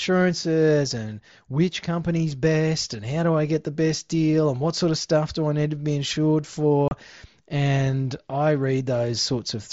insurances and which company's best and how do I get the best deal and what sort of stuff do I need to be insured for. And I read those sorts of